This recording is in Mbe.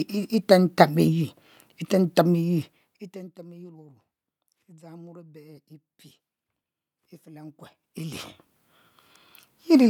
e;tenb temb e tamb e;yi le onro e;dzang abe e;te efe le nku e'lie e'ri